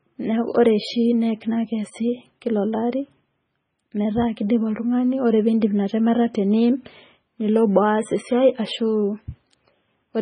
ore oshi KNEC na keesi kila olari, metaa kidip oltung'ani, ore pidip ina temata teniim, nilo boo aas esiai ashu ore